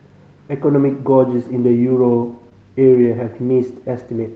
economic gauges in the euro area have missed estimates